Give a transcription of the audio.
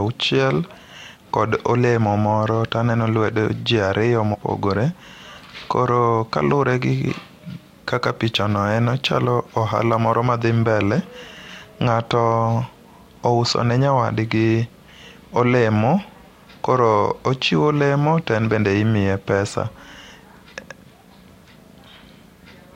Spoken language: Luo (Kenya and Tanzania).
prauchiel kod olemo moro taneno lwedo ji ariyo moogore ,koro kalure gi kaka pichano en ochalo ohala moro madhi mbele. ng'ato ouso ne nyawadgi olemo, koro ochiwo olemo to en bende imiye pesa.